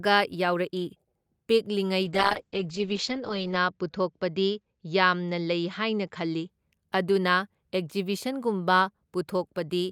ꯌꯥꯎꯔꯛꯏ꯫ ꯄꯤꯛꯂꯤꯉꯩꯗ ꯑꯦꯛꯖꯤꯕꯤꯁꯟ ꯑꯣꯏꯅ ꯄꯨꯊꯣꯛꯄꯗꯤ ꯌꯥꯝꯅ ꯂꯩ ꯍꯥꯢꯅ ꯈꯜꯂꯤ, ꯑꯗꯨꯅ ꯑꯦꯛꯖꯤꯕꯤꯁꯟꯒꯨꯝꯕ ꯄꯨꯊꯣꯛꯕꯗꯤ